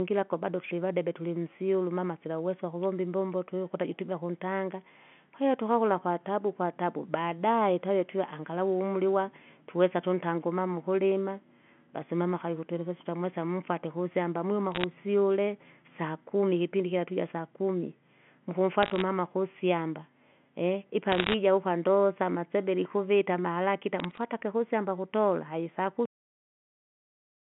kubado tulivadebe tulimsyulu mama silauweso wakuvomba imbombo twikuta jutubya kuntanga, kwahiyo tukakula kwatabu kwatabu baadae tavvya tiwa angalau umri uwa tuwesa tuntange umama ukulima, basi umama akawe ikutwelekeza utwamwesa mumfwate kusyamaba muiwuma kusyule, sakumi kipindi kila twija sakumi, mukumfwata umama kusyamba eehe! ipangija ukwandosa amasebele ikuvita amalakita mfwatake kusyamba kutola hai sakumi